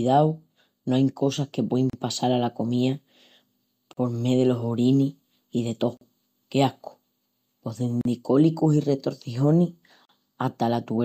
Cudiau que no ain cosas que puein passal ala comida por mé delos orinis i de tó, qué ascu! Pos dendi cólicus i retorcijonis hata la